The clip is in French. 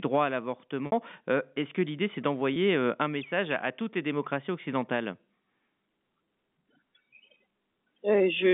droit à l'avortement. Est-ce que l'idée, c'est d'envoyer un message à toutes les démocraties occidentales euh, je,